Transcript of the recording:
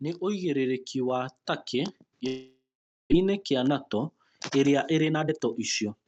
Nĩ wũigĩrĩrĩki wa Turkey inĩ kĩa NATO ĩrĩa ĩrĩ na ndeto icio